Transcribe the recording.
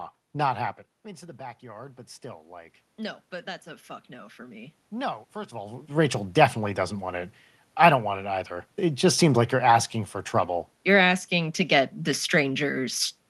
uh Not happen. I mean, to the backyard, but still, like. No, but that's a fuck no for me. No. First of all, Rachel definitely doesn't want it. I don't want it either. It just seems like you're asking for trouble. You're asking to get the strangers.